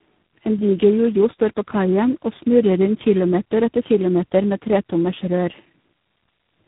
En diger jojo står på kaien og snurrer inn kilometer etter kilometer med 3-tommers rør.